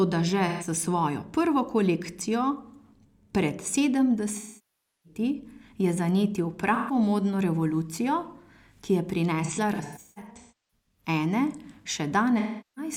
Toda že s svojo prvo kolekcijo pred sedemdesetimi je zanetil pravo modno revolucijo, ki je prinesla razcvet ene še danes